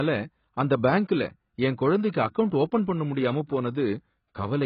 அந்த பேங்க்ல என் குழந்தைக்கு அக்கவுண்ட் ஓப்பன் பண்ணமுடியாம போனது கவலையா